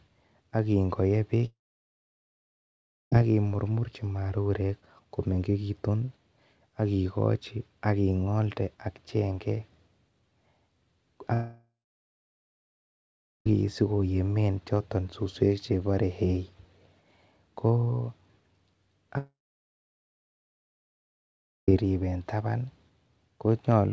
akiingoe bek aki murmur chi marurek komengekitun akikochi aking'olde, chengek sikoyemen choton susuek chekibore hay. koo akiberib en taban